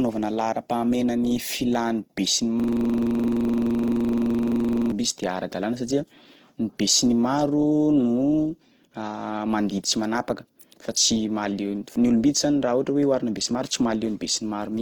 fanaovana laharam-pahamehana ny filàn'ny be sy ny olom-bitsy de ara-dalàna satria ny be sy ny maro no mandidy sy manapaka fa tsy mahaleo- ny olom-bitsy zany raha ohatra hoe oharina amin'ny be sy ny maro tsy mahaleo ny be sy ny maro